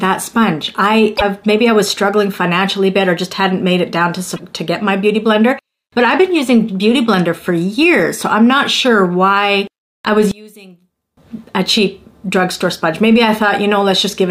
that sponge. I have, maybe I was struggling financially a bit or just hadn't made it down to to get my beauty blender. But I've been using Beauty Blender for years, so I'm not sure why I was using a cheap drugstore sponge. Maybe I thought, you know, let's just give